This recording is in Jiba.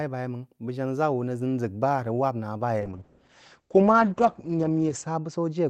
bā yeí máng bəy janá ʒəwú n’əngh ʒək ba rəg wāb na-h bá yeí máng. Kú má dwak n yak n ye sá búsaú je